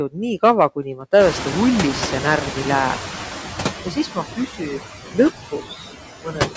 tuud nii kavva, ku ma tävveste ullis ja närvi lää. Ja sis ma küsü lõpus mõnõ